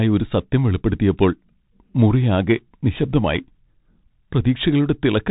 ഒരു സത്യം വെളിപ്പെടുത്തിയപ്പോൾ മുറിയാകെ നിശബ്ദമായി, പ്രതീക്ഷകളുടെ തിളക്കം